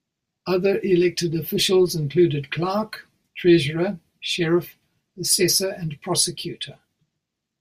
Other elected officials include clerk, treasurer, sheriff, assessor and prosecutor.